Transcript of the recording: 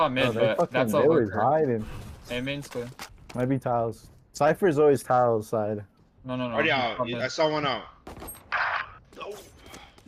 mid, oh, but that's all. Billy's hiding. Hey, main square. Might be tiles. Cypher's always tiles side. No, no, no. Already out. Yeah, I saw one out. Oh.